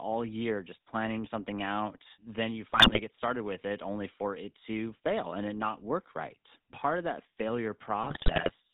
all year just planning something out, then you finally get started with it only for it to fail and it not work right. Part of that failure process